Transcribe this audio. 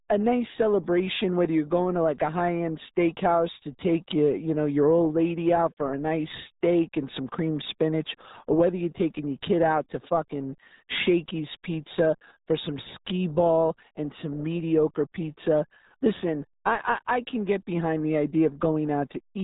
a nice celebration whether you're going to like a high-end steakhouse to take you, you know, your old lady out for a nice steak and some cream spinach or whether you're taking your kid out to fucking Shakey's Pizza for some skee ball and some mediocre pizza. Listen, I, I, I can get behind the idea of going out to